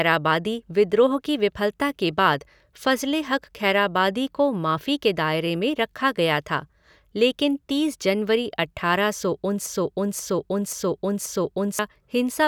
खैराबादी विद्रोह की विफलता के बाद फजले हक़ खैराबादी को माफी के दायरे में रखा गया था, लेकिन तीस जनवरी अट्ठारह सौ उनसठ हिंसा